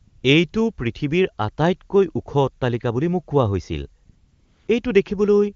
এইটো পৃথিৱীৰ আটাইতকৈ ওখ অট্টালিকা বুলি মোক কোৱা হৈছিল। এইটো দেখিবলৈ